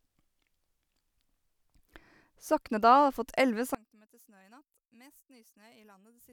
Soknedal har fått elleve centimeter snø i natt, mest nysnø i landet det